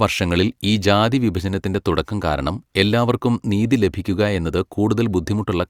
വർഷങ്ങളിൽ ഈ ജാതി വിഭജനത്തിന്റെ തുടക്കം കാരണം എല്ലാവർക്കും നീതി ലഭിക്കുകയെന്നത് കൂടുതൽ ബുദ്ധിമുട്ടളള